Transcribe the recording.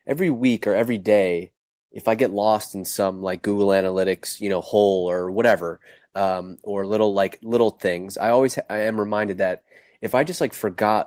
every week or every day if I get lost in some like Google Analytics, you know, hole or whatever, um, or little like little things, I always ha- I am reminded that if I just like forgot